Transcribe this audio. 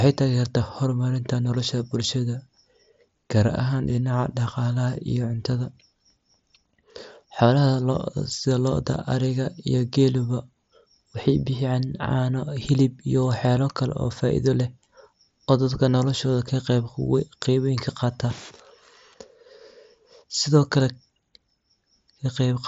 waxay tagartaa horunarinta nodha bulshada, gar ahan dhinaca dhaqaalaha iyo cuntada xoolaha sida loo'da, ariga iyo geele ba waxay bixiyan caano, hilib iyo wax yalo kale oo faa'iido leh oo dadka noloshoda qeb weyn kaqaata, sidokale kaqeb